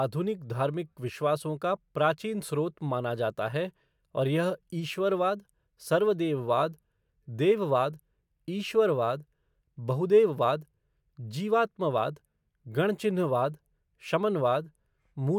आधुनिक धार्मिक विश्वासों का प्राचीन स्रोत माना जाता है और यह ईश्वरवाद, सर्वदेववाद, देववाद, ईश्वरवाद, बहुदेववाद, जीवात्मवाद, गणचिन्हवाद शमनवाद,